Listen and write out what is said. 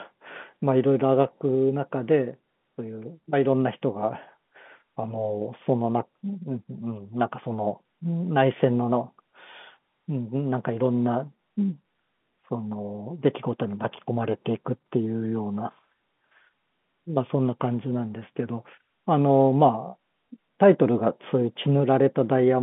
まあ、いろいろあがく中で、そういう、まあ、いろんな人が、あの、そのな、うんうんなんかその、内戦のの、うんうんなんかいろんな、うんその、出来事に巻き込まれていくっていうような、まあ、そんな感じなんですけど、あの、まあ、タイトルがそういう血塗られたダイヤ